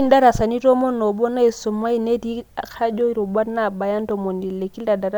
ndarasani tomon oobo naaisumai, netii kajo irubat naabaya intomoni ile kila